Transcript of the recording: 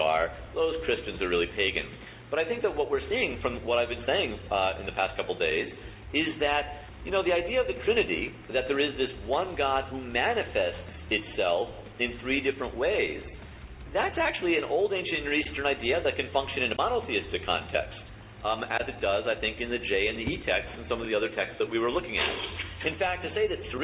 are. Those Christians are really pagan. But I think that what we're seeing from what I've been saying uh, in the past couple days is that, you know, the idea of the Trinity, that there is this one God who manifests itself in three different ways, that's actually an old ancient Near Eastern idea that can function in a monotheistic context um, as it does, I think, in the J and the E text and some of the other texts that we were looking at. In fact, to say that 3